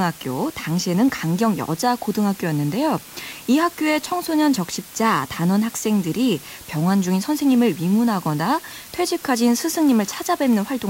고등학교, 당시에는 강경 여자 고등학교였는데요. 이 학교의 청소년 적십자 단원 학생들이 병원 중인 선생님을 위문하거나 퇴직하신 스승님을 찾아뵙는 활동을